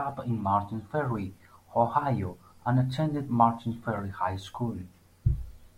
up in Martins Ferry, Ohio and attended Martins Ferry High School.